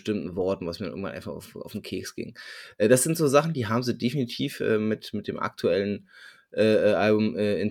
bestimmten Worten, was mir irgendwann einfach auf, auf den Keks ging. Äh, das sind so Sachen, die haben sie definitiv äh, mit, mit dem aktuellen äh, äh, Album äh,